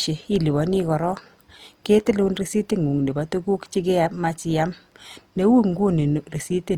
iliponi korok, ketilun risitingung nebo tuguk che kemach iam, ne u nguni risitini